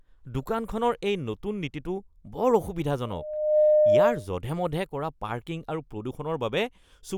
দোকানখনৰ এই নতুন নীতিটো বৰ অসুবিধাজনক। ইয়াৰ জধে-মধে কৰা পাৰ্কিং আৰু প্ৰদূষণৰ বাবে